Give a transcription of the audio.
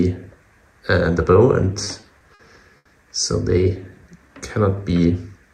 uh, and the bow and so they cannot be